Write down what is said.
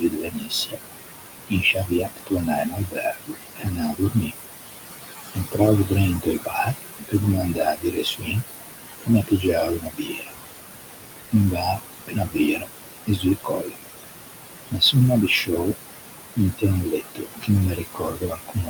de Veneçia in sciâ via pe tornâ in albergo pe anâ à dormî. Intravo drento a-i bar pe domandâ e direçioin e me piggiavo unna bira. Un bar, unna bira e zu còlla. Me son addesciou inte un letto che no me ricòrdo ancon oua